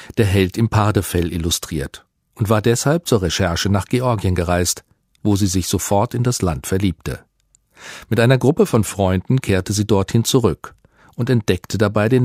Der Held im Pardefell illustriert und war deshalb zur Recherche nach Georgien gereist, wo sie sich sofort in das Land verliebte. Mit einer Gruppe von Freunden kehrte sie dorthin zurück und entdeckte dabei den